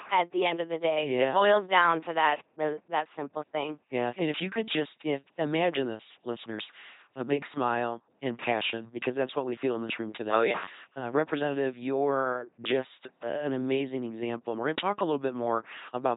at the end of the day. Yeah. It boils down to that the, that simple thing. Yeah, and if you could just if imagine this, listeners, a big smile, in passion because that's what we feel in this room today. Oh, yeah. Uh, Representative, you're just uh, an amazing example. And we're going to talk a little bit more about